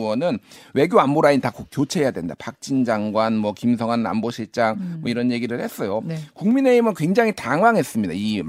의원은 외교 안보 라인 다 교체해야 된다. 박진 장관, 뭐 김성한 안보실장 음. 뭐 이런 얘기를 했어요. 네. 국민의힘은 굉장히 당황했습니다. 이